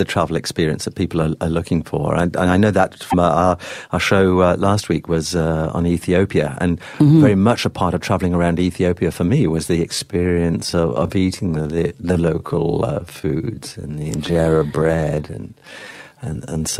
travel experience that people are, are looking for. And, and, I know that from uh, our, our, show uh, last week was uh, on Ethiopia, and mm-hmm. very much a part of traveling around Ethiopia for me was the experience of, of eating the, the, local uh, foods and the injera bread and, and, and